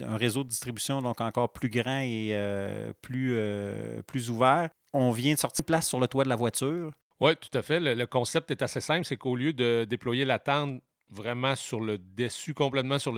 un réseau de distribution donc encore plus grand et euh, plus, euh, plus ouvert. On vient de sortir de place sur le toit de la voiture. Oui, tout à fait. Le, le concept est assez simple, c'est qu'au lieu de déployer la tente vraiment sur le dessus, complètement sur